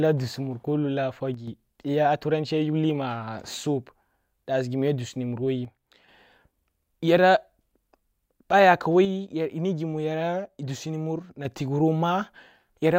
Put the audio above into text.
dussumur ko lullah tokghi, ya turanchi ya yuguyi ma soap that’s ghimu ya dussumur wo ghi, yara, bha aya am wo yi, ni ghimu, yara dussinimur na tigh wuru mau, yara